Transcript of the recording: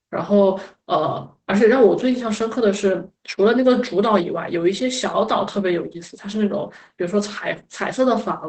然后呃，而且让我最印象深刻的是，除了那个主岛以外，有一些小岛特别有意思，它是那种比如说彩彩色的房